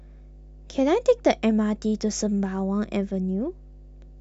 can I take the M R T to Sembawang Avenue